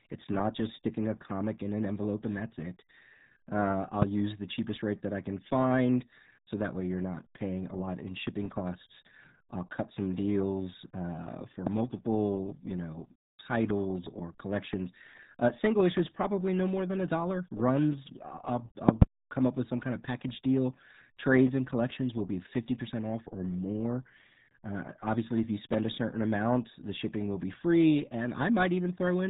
It's not just sticking a comic in an envelope and that's it. Uh, I'll use the cheapest rate that I can find, so that way you're not paying a lot in shipping costs. I'll cut some deals uh, for multiple, you know, titles or collections. Uh, single issues probably no more than a dollar. Runs, uh, I'll, I'll come up with some kind of package deal. Trades and collections will be 50% off or more. Uh, obviously, if you spend a certain amount, the shipping will be free. And I might even throw in